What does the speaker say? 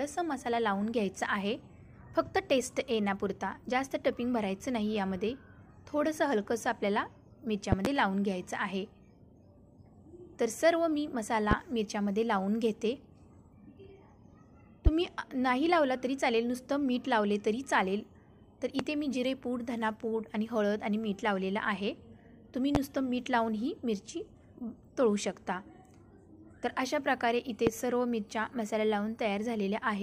मसाला लावून घ्यायचा आहे फक्त टेस्ट येण्यापुरता जास्त टपिंग भरायचं नाही यामध्ये थोडंसं हलकंसं आपल्याला मिरच्यामध्ये लावून घ्यायचं आहे तर सर्व मी मसाला मिरच्यामध्ये लावून घेते तुम्ही नाही लावला तरी चालेल नुसतं मीठ लावले तरी चालेल तर इथे मी जिरेपूड धनापूड आणि हळद आणि मीठ लावलेलं आहे तुम्ही नुसतं मीठ लावून ही मिरची तळू शकता तर अशा प्रकारे इथे सर्व मिरच्या मसाला लावून तयार झालेल्या आहेत